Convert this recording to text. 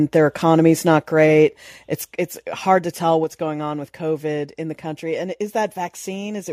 their economy's not great. It's it's hard to tell what's going on with COVID in the country. And is that vaccine? Is